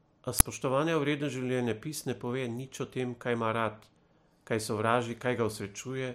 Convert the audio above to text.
A spoštovanja vreden življenjepis ne pove nič o tem, kaj ima rad, kaj sovraži, kaj ga osrečuje,